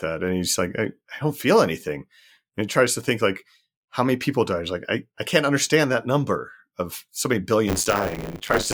that? And he's like, I, I don't feel anything. And he tries to think like, how many people died? He's like, I, I can't understand that number of so many billions dying, and he tries